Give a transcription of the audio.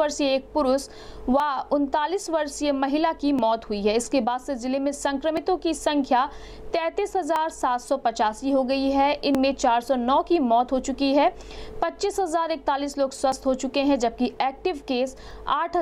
वर्षीय एक पुरुष व उनतालीस वर्षीय महिला की मौत हुई है इसके बाद से जिले में संक्रमितों की संख्या तैतीस हजार सात सौ पचासी हो गई है इनमें 409 की मौत हो चुकी है पच्चीस हजार इकतालीस लोग स्वस्थ हो चुके हैं जबकि एक्टिव केस आठ